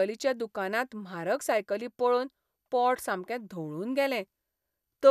दुकानांत म्हारग सायकली पळोवन पोट सामकें धवळून गेलें,